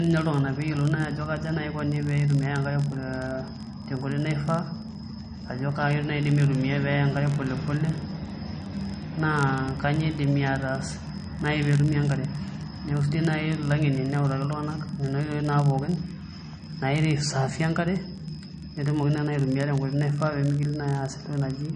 toi ninye iltungana peeyielouni aja kaja naji iko peeitumiya enkare tenkoitoi naifaa Ajo kaitoi nai idimi aitumiya peeyae e ankare polepole naa kanyio idimi ataas peyie etumi enkare neeku sidai naa ilangeni enewutaki iltungana inkoitoi pooki nairisaafie enkare pee tumokini naa nai aitumiya tenkoitoi naifaa pee mitoki nai aitaasa entoki naji